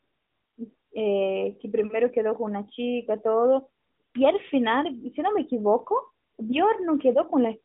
eh, que primero quedó con una chica, todo. Y al final, si no me equivoco, Bjorn no quedó con la